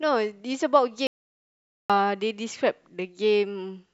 no it's about game uh they describe the game